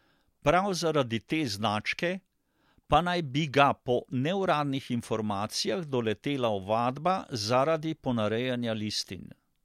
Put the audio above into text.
Prav zaradi te značke pa naj bi ga po neuradnih informacijah doletela ovadba zaradi ponarejanja listin.